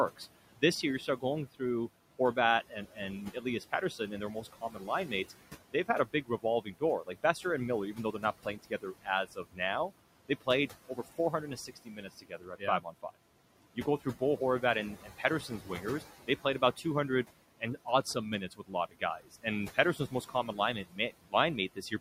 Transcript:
works. This year, you start going through Horvat and and Elias Pettersson and their most common line mates. They've had a big revolving door. Like Boeser and Miller, even though they're not playing together as of now, they played over 460 minutes together at yeah. five on five. You go through Bo Horvat and, and Pettersson's wingers, they played about 200 and odd some minutes with a lot of guys. And Pettersson's most common line mate, line mate this year,